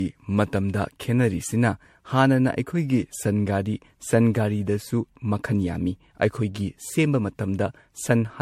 ꯃꯇꯝꯗ ꯈꯦꯟꯅꯔꯤꯁꯤꯅ ꯍꯥꯟꯅꯅ ꯑꯩꯈꯣꯏꯒꯤ ꯁꯟ ꯒꯥꯔꯤ ꯁꯟ ꯒꯥꯔꯤꯗꯁꯨ ꯃꯈꯟ ꯌꯥꯝꯃꯤ ꯑꯩꯈꯣꯏꯒꯤ ꯁꯦꯝꯕ ꯃꯇꯝꯗ ꯁꯟ